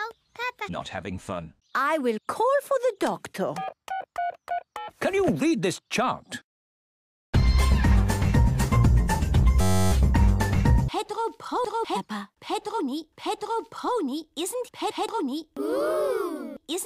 Peppa. Not having fun. I will call for the doctor. Can you read this chart? Peppa. Pedroni, Pedro Pony isn't Pe Pedroni. Ooh. Isn't